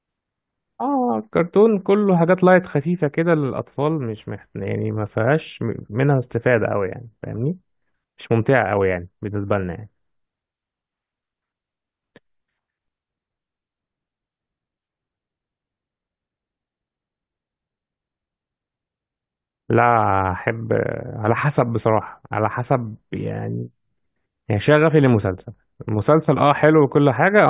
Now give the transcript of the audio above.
اه كرتون كله حاجات لايت خفيفه كده للاطفال مش مح... يعني ما فيهاش م- منها استفاده قوي يعني فاهمني مش ممتعه قوي يعني بالنسبه لنا يعني لا احب على حسب بصراحه على حسب يعني يعني شغفي للمسلسل المسلسل اه حلو وكل حاجة